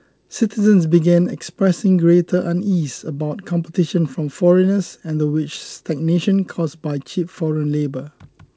citizens began expressing greater unease about competition from foreigners and the wage stagnation caused by cheap foreign labour